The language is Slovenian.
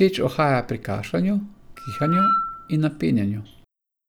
Seč uhaja pri kašljanju, kihanju in napenjanju.